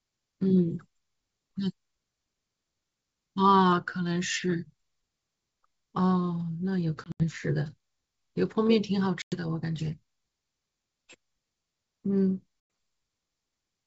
嗯，那啊，可能是，哦，那有可能是的。油泼面挺好吃的，我感觉。嗯。